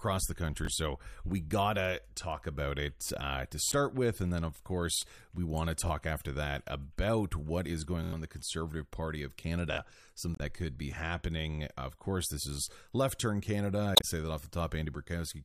across the country. So we gotta talk about it uh, to start with. And then, of course, we want to talk after that about what is going on the Conservative Party of Canada, some of that could be happening. Of course, this is Left Turn Canada. I say that off the top. Andy Burkowski,